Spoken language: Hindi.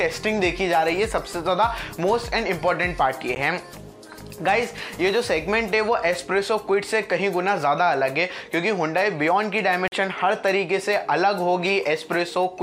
टेस्टिंग देखी जा रही है सबसे ज़्यादा मोस्ट एंड इंपॉर्टेंट पार्ट ये है गाइज ये जो सेगमेंट है वो एस्प्रेसो क्विट से कहीं गुना ज़्यादा अलग है क्योंकि हुंडाई बियॉन्ड की डायमेंशन हर तरीके से अलग होगी एस्प्रेसो